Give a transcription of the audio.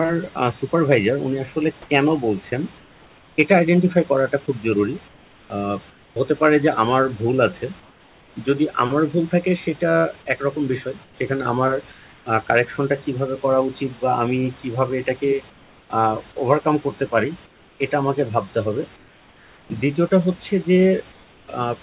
supervisor উনি আসলে কেন বলছেন এটা আইডেন্টিফাই করাটা খুব জরুরি আহ, হতে পারে যে আমার ভুল আছে যদি আমার ভুল থাকে সেটা একরকম বিষয় সেখানে আমার কারেকশনটা কিভাবে করা উচিত বা আমি কিভাবে এটাকে ওভারকাম করতে পারি এটা আমাকে ভাবতে হবে দ্বিতীয়টা হচ্ছে যে আহ,